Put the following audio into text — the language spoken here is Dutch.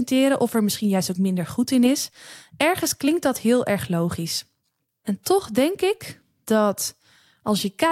presenteren, of er misschien juist ook minder goed in is. Ergens klinkt dat heel erg logisch. En toch denk ik dat als je